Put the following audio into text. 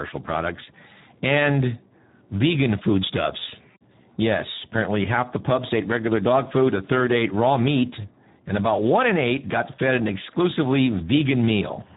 products, and vegan foodstuffs. Yes, apparently half the pups ate regular dog food, a third ate raw meat, and about one in eight got fed an exclusively vegan meal.